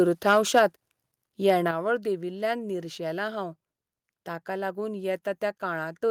चतुर्थांशांत येणावळ देंविल्ल्यान निरशेंलां हांव, ताका लागून येता त्या काळांतय